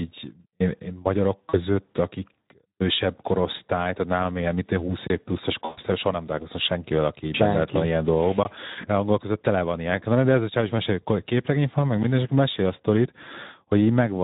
így én, én magyarok között, akik idősebb korosztály, tehát nálam ilyen, mint én 20 év pluszos korosztály, soha nem találkoztam senkivel, aki Senki. benne van ilyen dolgokba. Angol között tele van ilyen. De ez a csáv is mesél, képregény van, meg minden, és mesél a sztorit, hogy így megvan,